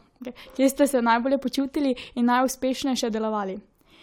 Kje ste se najbolje počutili in najuspešneje delovali?